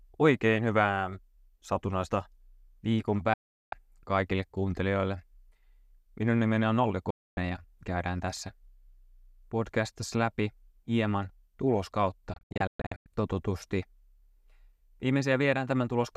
Oikein hyvää satunnaista viikonpäivää kaikille kuuntelijoille. Minun nimeni on Olli Koponen ja käydään tässä podcastissa läpi hieman tuloskautta jälleen totutusti. Viimeisiä viedään tämän tuloskauden